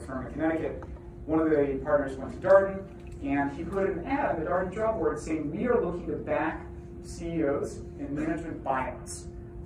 firm in Connecticut. One of the partners went to Darden and he put an ad on the Darden job board saying, we are looking to back CEOs and management buyouts.